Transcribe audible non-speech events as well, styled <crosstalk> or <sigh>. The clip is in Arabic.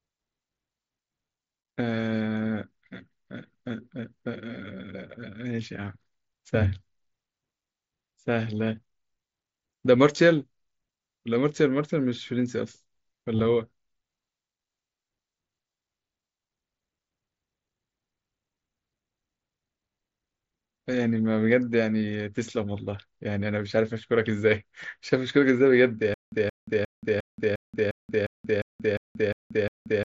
آه، آه، آه، آه، آه، آه، آه، ماشي يا عم سهل سهلة ده مارتيال ولا مارتيال مارتيال مش فرنسي أصلا ولا هو يعني ما بجد يعني تسلم والله يعني أنا مش عارف أشكرك إزاي <laughs> مش عارف أشكرك إزاي بجد يعني